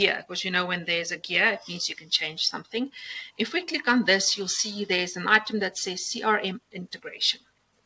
gear because you know when there's a gear, it means you can change something. If we click on this, you'll see there's an item that says CRM integration.